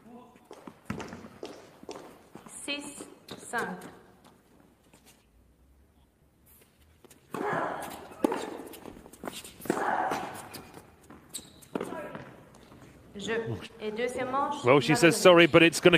Six, Well, she says sorry, but it's going to